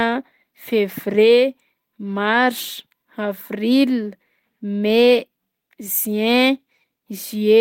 a, février, mars, avril, may, juin, juillet,